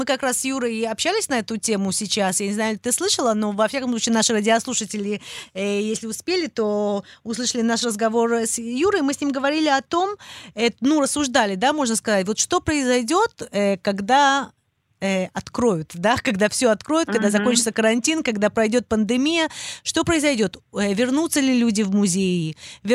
как раз с Юрой и общались на эту тему сейчас, я не знаю, ты слышала, но во всяком случае наши радиослушатели, э, если успели, то услышали наш разговор с Юрой, мы с ним говорили о том, э, ну, рассуждали, да, можно сказать, вот что произойдет, э, когда э, откроют, да, когда все откроют, mm-hmm. когда закончится карантин, когда пройдет пандемия, что произойдет? Э, вернутся ли люди в музеи?